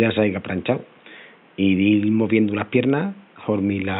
ya s'aiga pranchau i dil moviendu las piernas hormi la